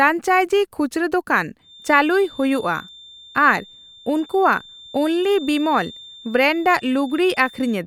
ᱯᱷᱮᱨᱟᱝᱤᱡ ᱠᱷᱩᱪᱨᱟᱹ ᱫᱚᱠᱟᱱ ᱪᱟᱹᱞᱩᱭ ᱦᱩᱭᱩᱜ ᱟᱨ ᱩᱱᱠᱩᱭᱟᱜ 'ᱚᱱᱞᱤ ᱵᱤᱢᱚᱞ' ᱵᱮᱨᱮᱱᱰᱟᱜ ᱞᱩᱜᱲᱤᱭ ᱟᱹᱠᱷᱨᱤᱧ